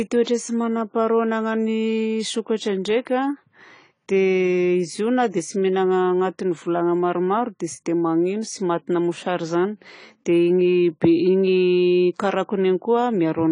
toetra tsy manam-paharoa ananan'ny sokatra ndraika a dia izy io na dia tsy mihignagna agnatin'ny volana maromaro dia tsy dia manino tsy matina mosary izany. Dia igny be igny karakony igny koa miaro